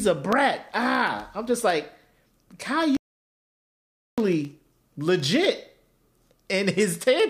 a brat. Ah. I'm just like, Caillou actually legit in his